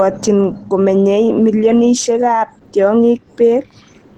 kopwotchin komenyei millionishek ap tyongik peek